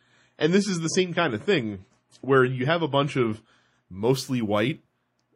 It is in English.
and this is the same kind of thing where you have a bunch of mostly white